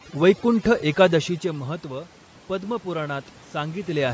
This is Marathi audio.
वैकुंठ एकादशीचे महत्त्व पद्मपुराणात सांगितले